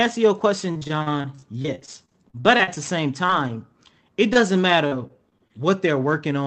answer your question, John, yes. But at the same time, it doesn't matter what they're working